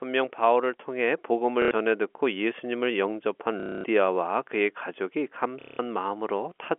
분명 바울을 통해 복음을 전해 듣고 예수님을 영접한 루디아와 그의 가족이 감사한 마음으로